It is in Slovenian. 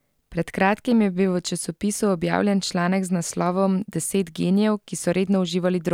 Pred kratkim je bil v časopisu objavljen članek z naslovom Deset genijev, ki so redno uživali